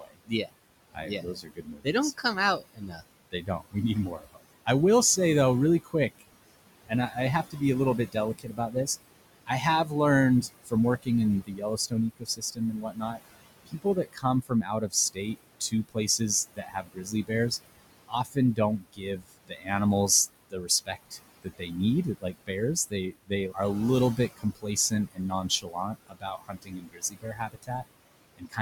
way. Yeah. I, yeah. Those are good movies. They don't come out enough. They don't. We need more of them. I will say, though, really quick, and I, I have to be a little bit delicate about this. I have learned from working in the Yellowstone ecosystem and whatnot, people that come from out of state to places that have grizzly bears often don't give the animals the respect that they need like bears they they are a little bit complacent and nonchalant about hunting in grizzly bear habitat and kind